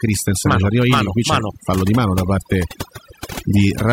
Christensen mano, arriva Ealing mano, qui c'è mano. fallo di mano da parte di